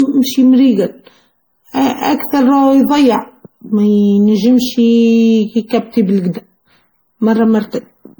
يمشي مريجل أكثر رو يظيع ما ينجمشي هيكا بتبلجدا مره مرتين.